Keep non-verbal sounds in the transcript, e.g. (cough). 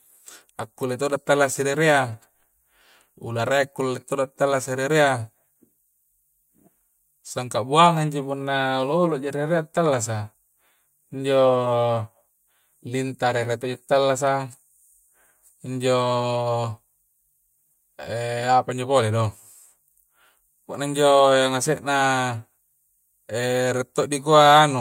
a kulle todo tallasa ri erea, ulara tallasa ri erea. Sangka buangan ji punna loloji ri erea tallasa, injo lintah erea to ji tallasa injo (hesitation) apa injo pole do kuana injo iya ngase'na (hesitation) rie to dikua anu